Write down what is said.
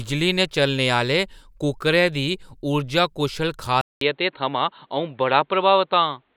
बिजली ने चलने आह्‌ले कुक्करै दी उर्जा कुशल खासियतें थमां अऊं बड़ा प्रभावत आं।